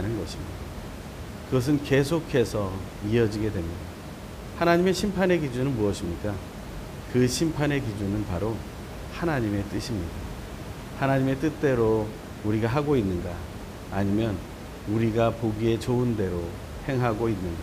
것입니다. 그것은 계속해서 이어지게 됩니다. 하나님의 심판의 기준은 무엇입니까? 그 심판의 기준은 바로 하나님의 뜻입니다. 하나님의 뜻대로 우리가 하고 있는가? 아니면 우리가 보기에 좋은 대로 행하고 있는가?